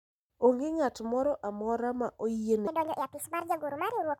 onge ng'at moro amora ma oyiene donjo e apis mar jagoro mar riwruok